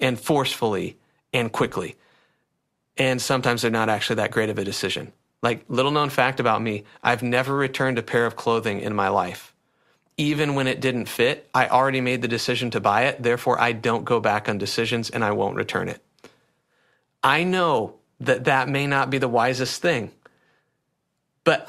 and forcefully and quickly. And sometimes they're not actually that great of a decision. Like, little known fact about me, I've never returned a pair of clothing in my life. Even when it didn't fit, I already made the decision to buy it. Therefore, I don't go back on decisions and I won't return it. I know that that may not be the wisest thing, but